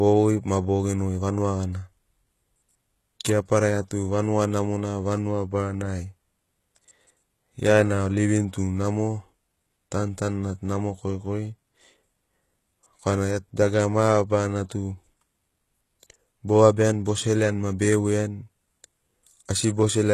boro voi ma boro geno goi vanuga gana. Keapara gia tu vanuga namona vanuga barana e gia gena livin tu namo tanu tanuna tu namo korikori korana gia tu dagara mabarana tub o gabiani bo seroani maki bege voiani asi bo seroani